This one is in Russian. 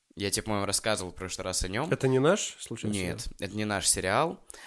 Я тебе, по-моему, рассказывал в прошлый раз о нем. Это не наш, случайно? Нет, это не наш сериал.